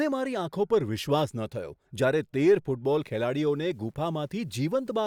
મારી આંખો પર વિશ્વાસ ન થયો જ્યારે તેર ફૂટબોલ ખેલાડીઓને ગુફામાંથી જીવંત બહાર